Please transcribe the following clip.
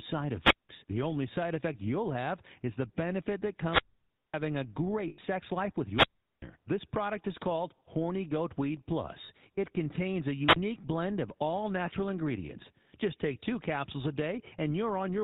side effects. The only side effect you'll have is the benefit that having a great sex life with partner. This product is called Horny Goat Weed Plus. It contains a unique blend of all natural ingredients. Just take two capsules a day and you're on your